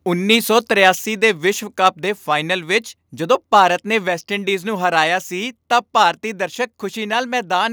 ਉੱਨੀ ਸੌ ਤਰਿਆਸੀ ਦੇ ਵਿਸ਼ਵ ਕੱਪ ਦੇ ਫਾਈਨਲ ਵਿੱਚ ਜਦੋਂ ਭਾਰਤ ਨੇ ਵੈਸਟਇੰਡੀਜ਼ ਨੂੰ ਹਰਾਇਆ ਸੀ ਤਾਂ ਭਾਰਤੀ ਦਰਸ਼ਕ ਖ਼ੁਸ਼ੀ ਨਾਲ ਮੈਦਾਨ